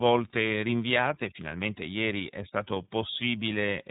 volte rinviate, finalmente ieri è stato possibile